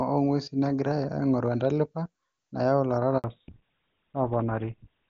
oonguesinegirai aingoru entalipa nayau lararas ooponari